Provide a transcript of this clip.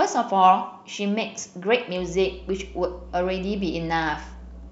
first of all she makes great music which would already be enough